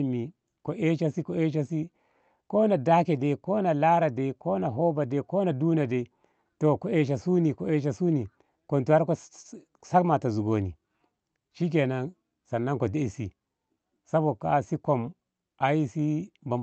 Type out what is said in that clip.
gyemni ko esha sunni ko na dake dai kona lara dai kona hoga duna dai toh ko esha suni ko esha suni konti ko sama zugoni shinenan sannan ko deisi sabo ha. a si kom si ai si bama.